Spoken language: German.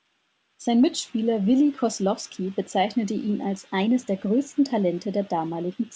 Sein Mitspieler Willi Koslowski bezeichnete ihn als „eines der größten Talente der damaligen